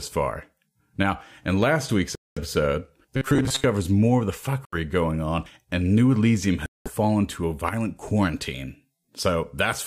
far. Now, in last week's episode, the crew discovers more of the fuckery going on, and New Elysium has fallen to a violent quarantine. So that's